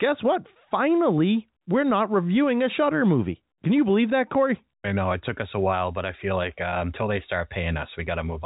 guess what? Finally, we're not reviewing a Shudder movie. Can you believe that, Corey? I know it took us a while, but I feel like uh, until they start paying us, we got to move